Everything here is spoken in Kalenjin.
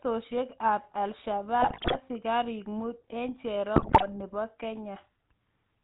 ap Al shabaab askariik muut eng cherongo nepo kenya